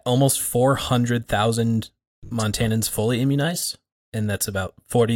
almost 400,000 Montanans fully immunized, and that's about 43%